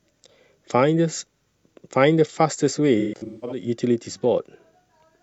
Find The fastest Way to Public Utilities Board